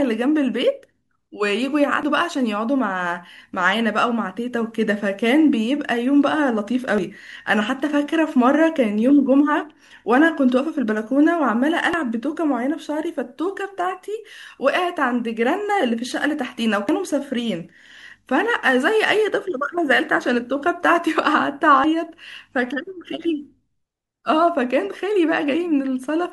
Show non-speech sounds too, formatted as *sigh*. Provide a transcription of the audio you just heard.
اللي جنب البيت ويجوا يعدوا بقى عشان يقعدوا مع معانا بقى ومع تيتا وكده فكان بيبقى يوم بقى لطيف قوي انا حتى فاكرة في مرة كان يوم جمعة وانا كنت واقفة في البلكونة وعمالة العب بتوكة معينة في شعري فالتوكة بتاعتي وقعت عند جيراننا اللي في الشقة اللي تحتينا وكانوا مسافرين فأنا زي أي طفل بقى أنا زعلت عشان التوكة بتاعتي *laughs* وقعدت أعيط فكان خالي اه فكان خالي بقى جاي من الصالة